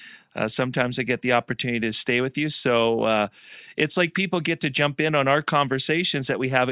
uh, sometimes I get the opportunity to stay with you. So uh, it's like people get to jump in on our conversations that we have